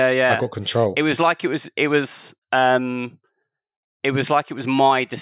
yeah I've got control it was like it was it was um it was like it was my